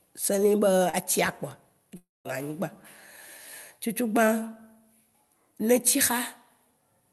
séli bé atsia kpoa, o kplɔna anyigbã. Tsutsugbã, nétsi xa,